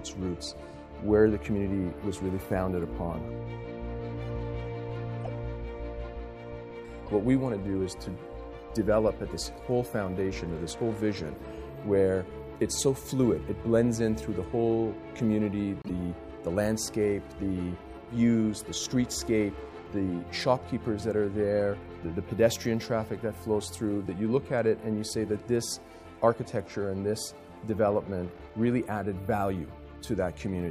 its roots, where the community was really founded upon. What we want to do is to develop at this whole foundation or this whole vision where it's so fluid. It blends in through the whole community, the, the landscape, the views, the streetscape, the shopkeepers that are there, the, the pedestrian traffic that flows through, that you look at it and you say that this architecture and this development really added value to that community.